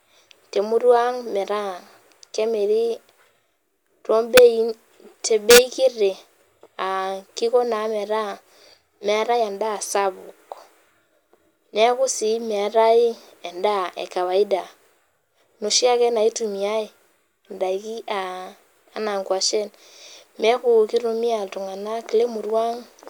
temurua aang metaa kemiri tebei kiti aa liko metaa meetae endaa sapuk neaku meetae endaa ekawaida noshiake naitumiai ndaki anaa nkwashenneaku kitumia ltunganak lemurua aang